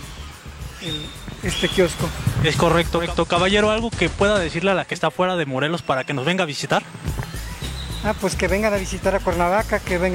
este kiosco. Es correcto. Caballero, ¿algo que pueda decirle a la gente que está fuera de Morelos para que nos venga a visitar? Ah, pues que vengan a visitar a Cuernavaca, que vengan